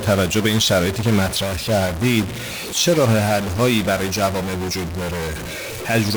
توجه به این شرایطی که مطرح کردید چه راه حل هایی برای جوامع وجود داره تجربه